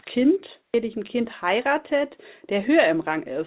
Kind, unehelichem Kind heiratet, der höher im Rang ist,